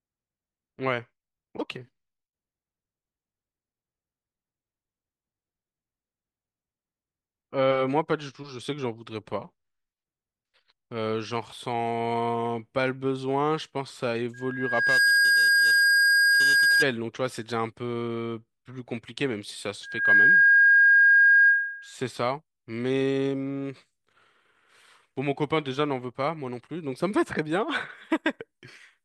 Ouais. Ok. Euh, moi, pas du tout. Je sais que j'en voudrais pas. Euh, j'en ressens pas le besoin. Je pense que ça évoluera pas parce que bah, déjà, je, je suis homosexuel. Donc, tu vois, c'est déjà un peu plus compliqué, même si ça se fait quand même. C'est ça. Mais hum, bon, mon copain déjà n'en veut pas, moi non plus. Donc, ça me va très bien.